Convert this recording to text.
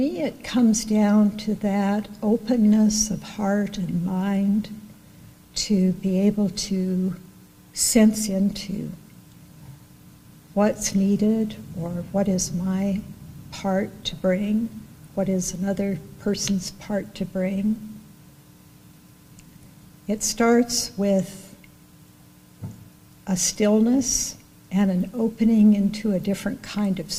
me, it comes down to that openness of heart and mind to be able to sense into what's needed or what is my part to bring, what is another person's part to bring. It starts with a stillness and an opening into a different kind of